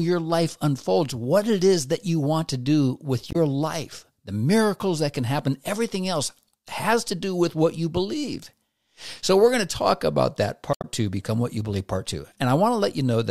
your life unfolds, what it is that you want to do with your life, the miracles that can happen, everything else has to do with what you believe. So, we're going to talk about that part two, Become What You Believe, part two. And I want to let you know